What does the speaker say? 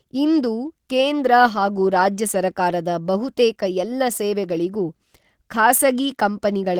ಇಂದು ಕೇಂದ್ರ ಹಾಗೂ ರಾಜ್ಯ ಸರಕಾರದ ಬಹುತೇಕ ಎಲ್ಲ ಸೇವೆಗಳಿಗೂ ಖಾಸಗಿ ಕಂಪನಿಗಳಲ್ಲಿ